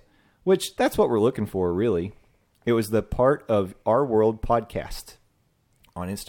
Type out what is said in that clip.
which that's what we're looking for, really. It was the part of Our World podcast on